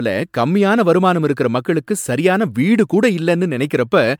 கம்மியான வருமானம் இருக்கிற மக்களுக்கு சரியான வீடு கூட இல்லன்னு நினைக்கிறப்ப